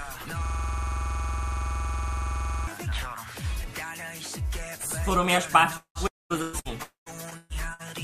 Foram minhas partes favoritas, assim.